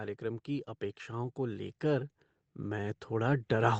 कार्यक्रम की अपेक्षाओं को ले कर मैं थोड़ा डरा हुआ